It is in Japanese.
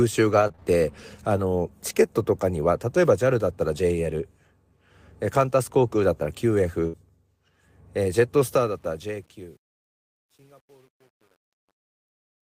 習があって、あの、チケットとかには、例えば JAL だったら JL、カンタス航空だったら QF、えジェットスターだったら JQ、シンガポール航空だったら SQ とか、